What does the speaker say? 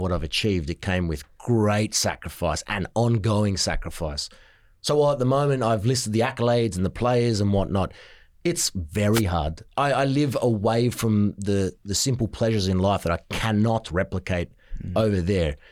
what I've achieved, it came with great sacrifice and ongoing sacrifice. So while at the moment I've listed the accolades and the players and whatnot, it's very hard. I, I live away from the the simple pleasures in life that I cannot replicate Mm. over there.